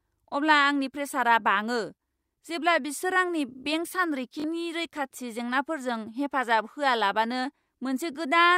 अब्ला आंनि प्रेसारआ बाङो जेब्ला बिसोर आंनि बेंक सानरिखिनि रैखाथि जेंनाफोरजों हेफाजाब होआलाबानो मोनसे गोदान